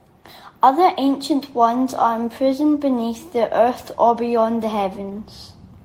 Other Ancient Ones are imprisoned beneath the Earth or beyond the Heavens.